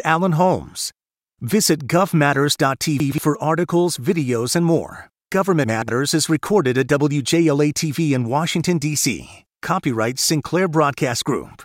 Alan Holmes. Visit govmatters.tv for articles, videos, and more. Government Matters is recorded at WJLA TV in Washington, D.C. Copyright Sinclair Broadcast Group.